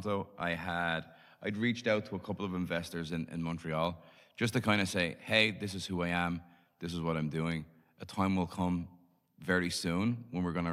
I had, I'd reached out to a couple of investors in, in Montreal just to kind of say, hey, this is who I am. This is what I'm doing. A time will come very soon when we're going to